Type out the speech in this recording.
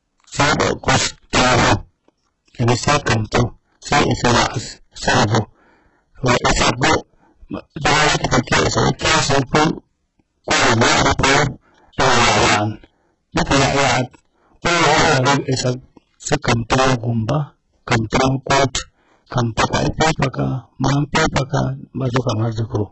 sə ɗo’ gns tingrə sə kamtə sə esə ya'az sə regə to essakgə yanga kita kia essakai i keesən pu kou na'rə pap ina ya’ ya'n neta ya'yat uni maz na rek sə kamtə mo gumba kamtə mo kunup kamtə kwa'i pipakaa maam pipa kaa zoka mazzək ro